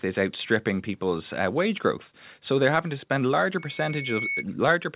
is outstripping people's uh, wage growth, so they're having to spend spend larger percentages of larger